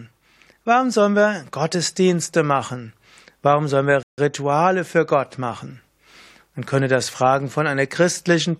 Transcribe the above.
Warum sollen wir Gottesdienste machen? Warum sollen wir Rituale für Gott machen? Man könne das fragen von einer christlichen